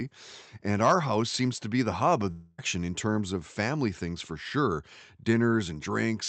And our house seems to be the hub of action in terms of family things for sure dinners and drinks,